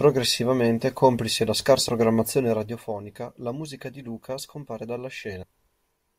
Progressivamente, complice la scarsa programmazione radiofonica, la musica di Luca scompare dalla scena.